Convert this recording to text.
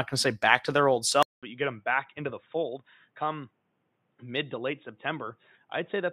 not going to say back to their old selves, but you get them back into the fold come mid to late September, I'd say that's